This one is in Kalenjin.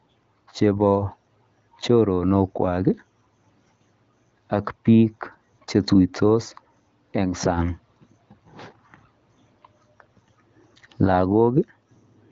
chebo choronok chwak ak bik chetuitos en sang lagok